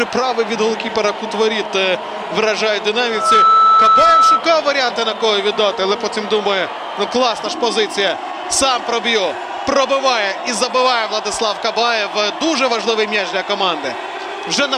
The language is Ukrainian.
правий від голкіпера Кутворіт е, вражає динамівці. Кабаєв шукав варіанти на кого віддати, але потім думає, ну класна ж позиція. Сам проб'ю пробиває і забиває Владислав Кабаєв. Дуже важливий м'яч для команди. Вже на